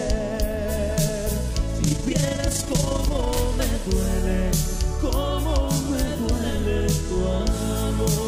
querer. Si vieras como me duele duele tu amor.